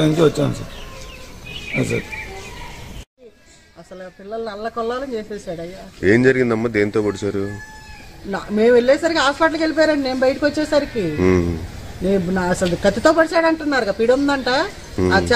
నుంచి వచ్చాను sir sir అసలు పిల్లల్ని అల్లకొల్లాలని చేసేసాడు అయ్యా ఏం జరిగిందమ్మా దేంతో పొడిచారు మేము వెళ్ళేసరికి హాస్పిటల్కి వెళ్ళిపోయారండి నేను బయటకు వచ్చేసరికి అసలు కత్తితో పడిచాడు అంటున్నారు పీడ ఉందంట ఆ